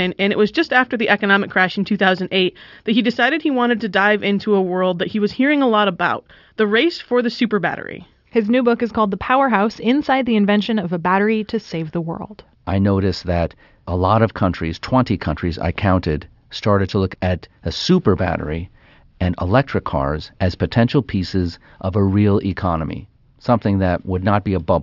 and it was just after the economic crash in 2008 that he decided he wanted to dive into a world that he was hearing a lot about the race for the super battery. His new book is called The Powerhouse Inside the Invention of a Battery to Save the World. I noticed that a lot of countries, 20 countries I counted, started to look at a super battery and electric cars as potential pieces of a real economy, something that would not be a bubble.